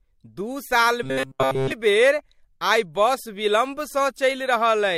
दू सालमे पहिल बेर आइ बस विलम्बसँ चलि रहल